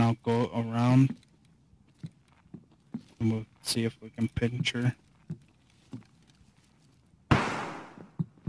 I'll go around. And we'll see if we can picture.